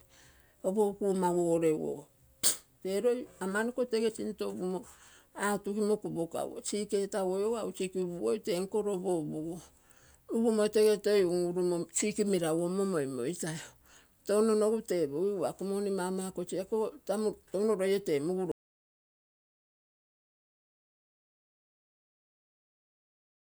Oponkuu magugoregu ogo ee loi ama noko tege sinto upumo kupogaguo. Sick etaguoi ogo hausik upugui tee nkoio opo upuguo. Upumo tege toi ununrum sick meragu onmo moimoi tai. Touno nogu tepogiguo ako moni mamagosi touno loi ee temugu apokim